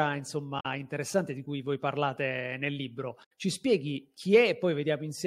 insomma interessante di cui voi parlate nel libro. Ci spieghi chi è e poi vediamo insieme